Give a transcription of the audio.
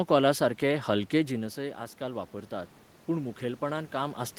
थर्मोकोलासारके, हलके जिनसय आजकाल वापरतात, पूण मुखेलपणान काम आसता